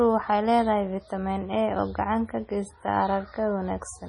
waxay leedahay fitamiin A oo gacan ka geysata aragga wanaagsan.